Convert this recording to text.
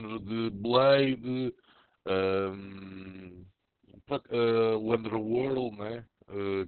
de Blade, um, uh, ah, o Underworld, né? Uh,